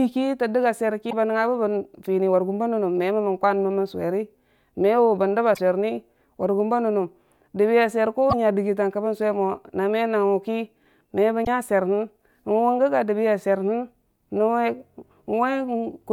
nuiki na tə diga suweir ki ba nəngnga bəbbən sweir wargəm ba nannnəm, me məm mən kwan məmənən suweri, me wu bə dəba sweiri wargəmba nənnəm dəba a sweir ku n'nya digitang ki bən buwe mo na menən mweki me bən nya sweir hən n wung gəga dəbi a sweir n'war ko